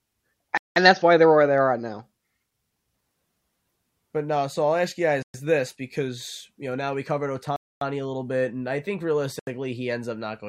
And that's why they're where they are now. But no, so I'll ask you guys this because you know now we covered Ohtani a little bit, and I think realistically he ends up not